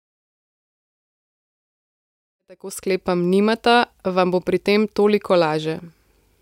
Glede na to, da otrok, vsaj tako sklepam, nimata, vam bo pri tem toliko laže.